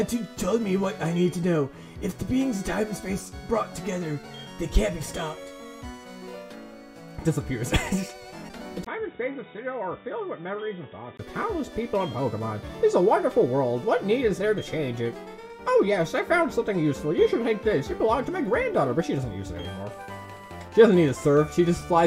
attitude told me what I need to know. If the beings of time and space brought together, they can't be stopped. Disappears. the time and space of Sinnoh are filled with memories and thoughts of countless people and Pokemon. It's a wonderful world. What need is there to change it? Oh yes, I found something useful. You should take this. It belonged to my granddaughter, but she doesn't use it anymore. She doesn't need a surf. She just flies